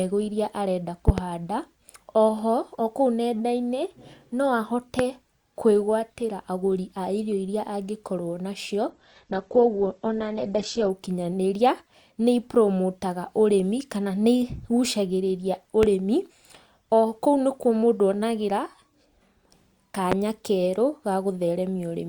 mbegũ iria arenda kũhanda, oho o kũu nenda-inĩ, no ahote kwĩgwatĩra agũri a irio iria angĩkorwo nacio, na koguo ona nenda cia ũkinyanĩria nĩ imburũmũtaga ũrĩmi kana nĩ igucagĩrĩria ũrĩmi, o kũu nĩkuo mũndũ onagĩra kanya kerũ ga gũtheremia ũrĩmi.